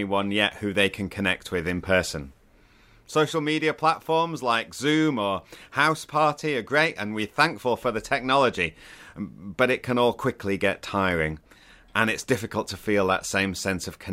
anyone yet who they can connect with in person. Social media platforms like Zoom or House Party are great, and we're thankful for the technology, um, but it can all quickly get tiring. And it's difficult to feel that same sense of